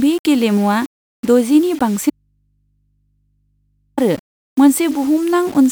बे गेलेमुवा द'जिनि बांसिन आरो मोनसे बुहुमनां